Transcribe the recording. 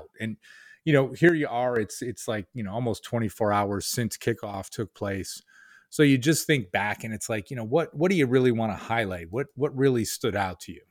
And you know, here you are. It's it's like you know almost 24 hours since kickoff took place. So you just think back, and it's like you know what what do you really want to highlight? What what really stood out to you?